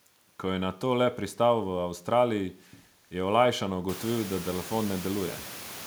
Ko je nato le pristal v Avstraliji, je olajšano ugotovil, da telefon deluje.